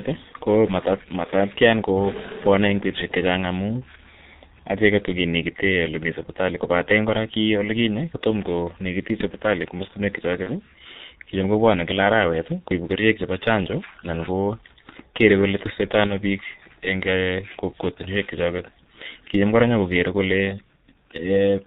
ko mat tian kopwane eng' petushek che chang' amu acheget ko kinekite ole sipitali kopaten kora ki ole kinye ko toma konekitit sipitali komastinwek chuchoket i kicham kopwane kila atrawet koipu kerichek chepo chanjo anan kokere kole testai tai ano piik eng' kokwatunwek chuchoket. Kicham nyu kokere kora